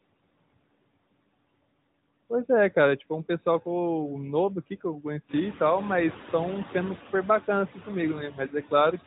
Pois é, cara, tipo, um pessoal que eu- um novo aqui que eu conheci e tal, mas estão sendo super bacana assim comigo, né? Mas é claro